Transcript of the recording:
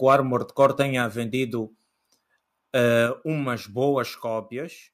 o Armored Core tenha vendido uh, umas boas cópias,